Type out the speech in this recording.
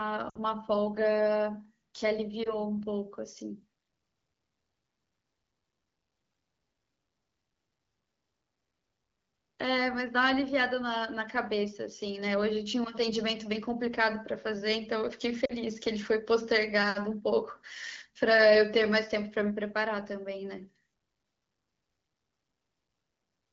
uma, uma folga que aliviou um pouco, assim. É, mas dá uma aliviada na, na cabeça, assim, né? Hoje eu tinha um atendimento bem complicado para fazer, então eu fiquei feliz que ele foi postergado um pouco para eu ter mais tempo para me preparar também, né?